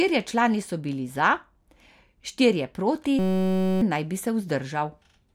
Štirje člani so bili za, štirje proti, eden naj bi se vzdržal.